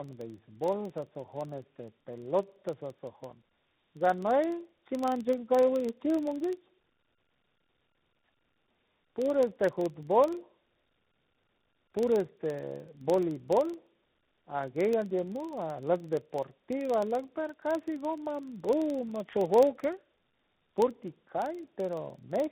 beisbol chimandgue chigo itch macnuy puro este futbol, puro este bolibol aguey antiumum asloc deportiva, asloc pero casi goo mumbul mach chojor que porti cai pero